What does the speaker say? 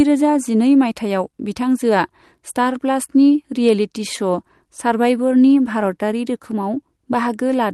नैरोजा जिनै माइथायाव, बिथांजोआ स्टार प्लासनि रियेलिटि श' सारभाइभरनि भारतारि रोखोमाव बाहागो